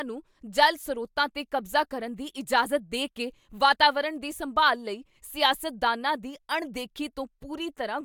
ਨੂੰ ਜਲ ਸਰੋਤਾਂ 'ਤੇ ਕਬਜ਼ਾ ਕਰਨ ਦੀ ਇਜਾਜ਼ਤ ਦੇ ਕੇ ਵਾਤਾਵਰਣ ਦੀ ਸੰਭਾਲ ਲਈ ਸਿਆਸਤਦਾਨਾਂ ਦੀ ਅਣਦੇਖੀ ਤੋਂ ਪੂਰੀ ਤਰ੍ਹਾਂ